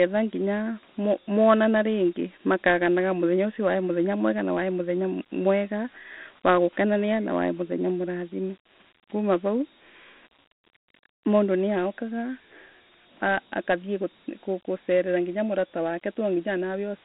nginya mwonana ringi muketanaga muthenya ucio wai mwega na wai muthenya mwega wa gukenanira na waii muthenya murathiree. Kuuma vau mundu niaukaga akathie gucerera murata wake, twanginya amawe